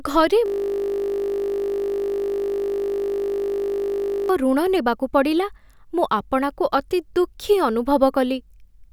ଘରେ ଏକ ଋଣ ନେବାକୁ ପଡ଼ିଲା, ମୁଁ ଆପଣାକୁ ଅତି ଦୁଃଖୀ ଅନୁଭବ କଲି।